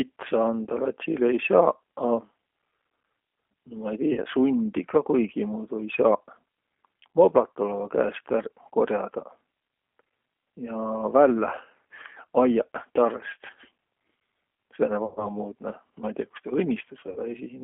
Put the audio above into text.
vitsa andaq latsilõ ei saaq, a no ma ei tiiäq, sundiq kah kuigimuudu ei saaq. Moblaq tulõvaq käest ärq kor'adaq ja vällä ajjaq tarõst. Sääne vanamuudnõ. Ma ei tiiäq, kuis tuu õnnistus, agaq